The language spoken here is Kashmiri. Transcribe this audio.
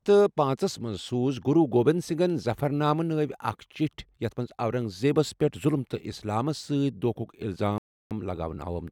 پانژس منٛز سوُز گروُ گوبند سنگھن ظفرنامہ ناوٕی اکھ چِٹھۍ یتھ منٛز اورنگ زیبس پٮ۪ٹھ ظُلم تہٕ اسلامس سۭتہِ دھوکک الزام لگاونہٕ آمُت